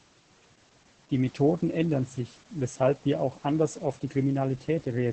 Die Methoden ändern sich, weshalb wir auch anders auf die Kriminalität